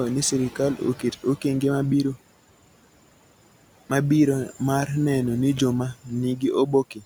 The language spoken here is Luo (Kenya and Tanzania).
ni sirkal oket okenge mabiro mabiro mar neno ni joma nigi oboke